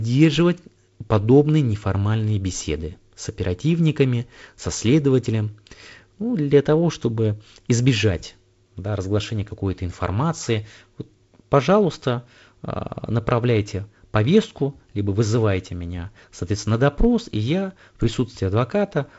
поддерживать подобные неформальные беседы с оперативниками, со следователем, ну, для того, чтобы избежать да, разглашения какой-то информации. Вот, пожалуйста, а, направляйте повестку, либо вызывайте меня, соответственно, на допрос, и я в присутствии адвоката